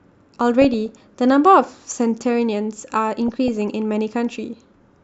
already the number of centenarians are increasing in many countries